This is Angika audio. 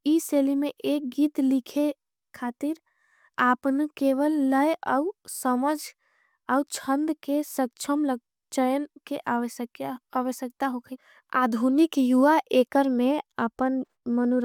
इस। सेली में एक गीत लिखे खातिर आपने केवल ले आव समझ। आव छंद के सक्षम लगेच्छें के आवेसक्ता होगे आधुनिक युआ। एकर में आपने